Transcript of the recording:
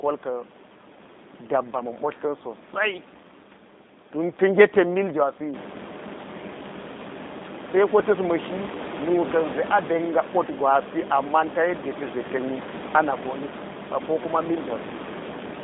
koll ka̱ dabba ma̱n mbotl ka̱n sosai don ta nge ten mil jwasi-saiko ta̱s ma̱shi nuka̱n ʒe a danga bot gwasi ama ta yekde tạ ta̱n ana kolisi so ko miljwas so.